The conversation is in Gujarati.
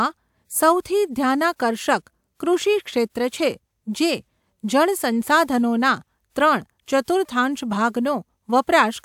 સૌથી ધ્યાનાકર્ષક, કૃષિ ક્ષેત્ર છે, જે, જળસંસાધનોના, ત્રણ, ચતુથાઁશ ભાગનો, વપરાશ